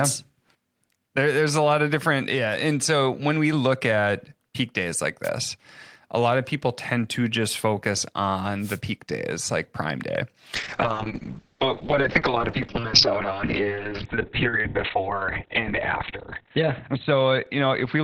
it's. Yeah. There, there's a lot of different, yeah. And so when we look at peak days like this, a lot of people tend to just focus on the peak days like prime day um, but what I think a lot of people miss out on is the period before and after. Yeah. So, you know, if we